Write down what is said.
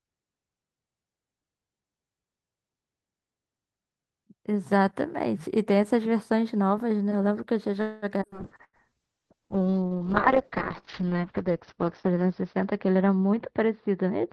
Exatamente. E tem essas versões novas, né? Eu lembro que eu tinha jogado O Mario Kart, na época do Xbox 360, que ele era muito parecido. né? Eu